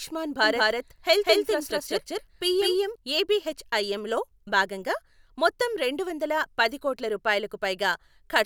Ayushman Bharat health infrastructure PM ABHIM లో భాగంగా మొత్తం రెండు వందల పది కోట్ల రూపాయలకు పైగా